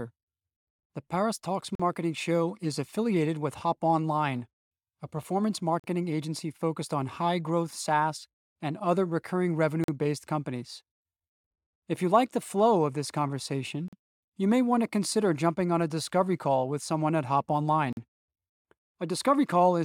The Paris Talks Marketing Show is affiliated with Hop Online, a performance marketing agency focused on high growth SaaS and other recurring revenue based companies. If you like the flow of this conversation, you may want to consider jumping on a discovery call with someone at Hop Online. A discovery call is